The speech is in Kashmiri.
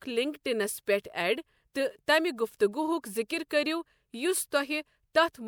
لِنكڈ اِنس پیٹھ ایڈ تہٕ تمہِ گفتگوٗہک ذِكِر کٔرو یۄس توہہِ تتھ